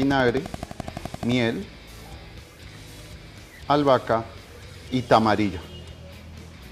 vinagre, miel, albahaca y tamarillo.